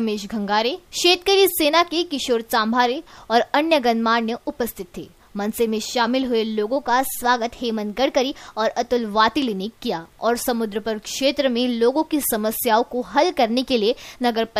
रमेश घंगारे शेतकरी सेना के किशोर चांभारे और अन्य गणमान्य उपस्थित थे मनसे में शामिल हुए लोगों का स्वागत हेमंत गडकरी और अतुल वातिली ने किया और समुद्र पर क्षेत्र में लोगों की समस्याओं को हल करने के लिए नगर